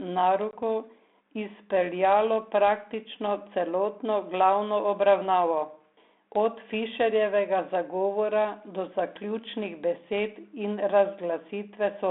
naroku izpeljalo praktično celotno glavno obravnavo, od Fišerjevega zagovora do zaključnih besed in razglasitve